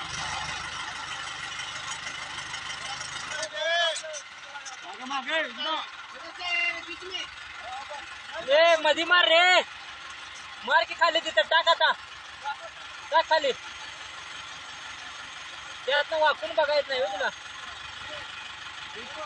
रे मधी मार रे मार के खाली तिथं टाका था टाक खाली त्यातनं वाकून बघायचं नाही हो तुला